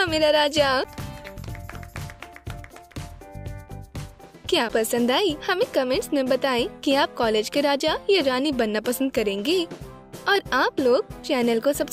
मेरा राजा क्या पसंद आई हमें कमेंट्स में बताएं कि आप कॉलेज के राजा या रानी बनना पसंद करेंगे और आप लोग चैनल को